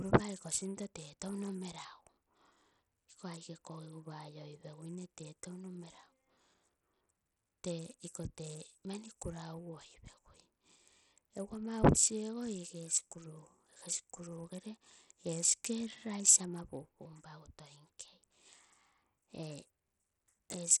ropa iko sinto tee touno meragu iko aike kogigupa oioipeguine tee touno meraguu iko tee mani kuraugu oi pegui egu ama ugusi ogo sikuru gere ee skel rice ama pupum pagu toi nkei. Eee